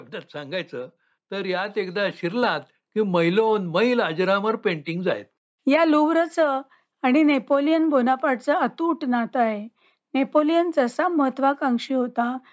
शब्दात सांगायचं तर यात एकदा शिरलात की मैलोन मैल अजरामर पेंटिंग आहेत या लुवरचं आणि नेपोलियन बोनापाटचं अतूट नातं आहे नेपोलियन जसा महत्वाकांक्षी होता